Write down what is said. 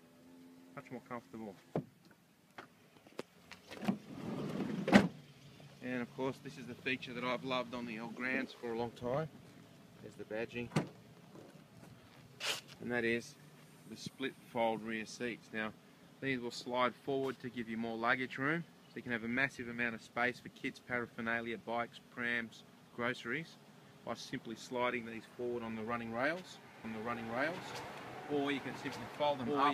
much more comfortable. And of course this is the feature that I've loved on the Elgrands for a long time. There's the badging. And that is the split fold rear seats. Now these will slide forward to give you more luggage room. So you can have a massive amount of space for kids, paraphernalia, bikes, prams, groceries by simply sliding these forward on the running rails or you can simply fold them up